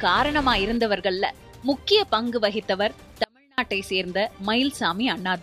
காரணமா இருந்தவர்கள்ல முக்கிய பங்கு வகித்தவர் தமிழ்நாட்டை சேர்ந்த மயில்சாமி அண்ணாதுரை